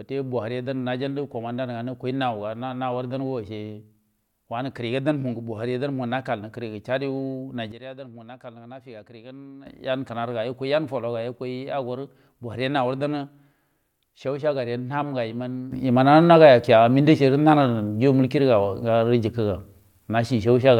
wute buhari wo jendo neji comandawo nau, nauwaro ice wani kirigo dan mu hire re nakalmu kirigi chad kiriw nijeriya wo kirigen yaji kinehar nga yan hologa yukoi ri buhari yangi, shehu shagari yo nan ga yiman wo nagaya kia minda namai no juyin mulkiri naci shehu shagari